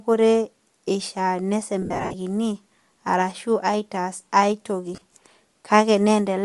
eishaa nesemberaki arashu aitaas aitoki kake neendelea